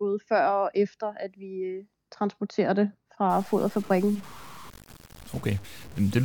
både før og efter, at vi øh, transporterer det fra foderfabrikken. Okay, Jamen, det